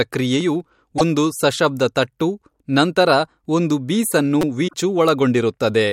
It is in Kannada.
ಕ್ರಿಯೆಯು ಒಂದು ಸಶಬ್ದ ತಟ್ಟು, ನಂತರ ಒಂದು ಬೀಸನ್ನು ವೀಚು ಒಳಗೊಂಡಿರುತ್ತದೆ.